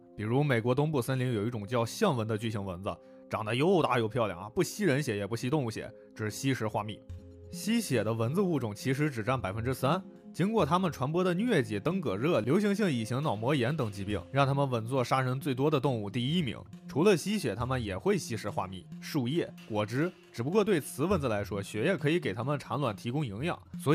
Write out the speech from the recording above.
比如美国东部森林有一种叫象蚊的巨型蚊子，长得又大又漂亮啊，不吸人血也不吸动物血，只吸食花蜜。吸血的蚊子物种其实只占百分之三。经过他们传播的疟疾、登革热、流行性乙型脑膜炎等疾病，让他们稳坐杀人最多的动物第一名。除了吸血，他们也会吸食花蜜、树叶、果汁。只不过对雌蚊子来说，血液可以给它们产卵提供营养，所